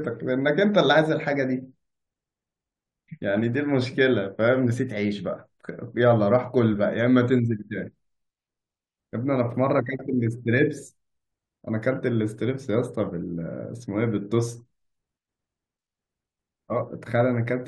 لأنك أنت اللي عايز الحاجة دي يعني دي المشكلة فاهم نسيت عيش بقى يلا روح كل بقى يا اما تنزل تاني يا ابني انا في مرة اكلت الاستريبس انا اكلت الاستريبس يا اسطى بال اسمه ايه بالتوست اه تخيل انا اكلت